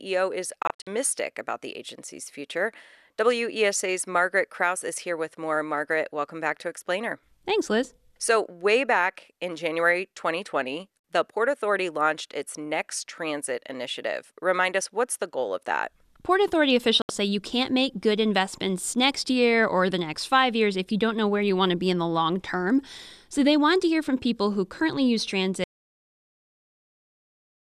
CEO is optimistic about the agency's future. WESA's Margaret Krauss is here with more. Margaret, welcome back to Explainer. Thanks, Liz. So, way back in January 2020, the Port Authority launched its Next Transit initiative. Remind us what's the goal of that? Port Authority officials say you can't make good investments next year or the next five years if you don't know where you want to be in the long term. So they wanted to hear from people who currently use transit